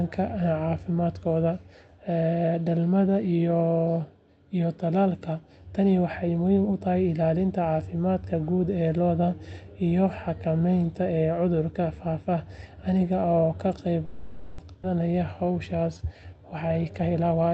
caafimaadkooda, dhalmada iyo tallaalka. Tani waxay muhiim u tahay ilaalinta caafimaadka guud ee lo’da iyo xakameynta cudurrada faafa. Aniga oo ka qayb qaadanaya howlahaas, waxaan ka helaa